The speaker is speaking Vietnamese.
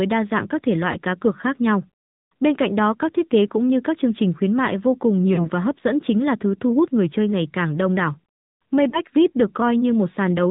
đa dạng các thể loại cá cược khác nhau. Bên cạnh đó, các thiết kế cũng như các chương trình khuyến mại vô cùng nhiều và hấp dẫn chính là thứ thu hút người chơi ngày càng đông đảo. Maybach VIP được coi như một sàn đấu